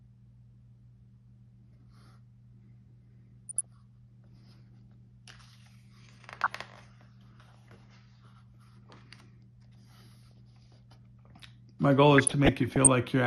My goal is to make you feel like you're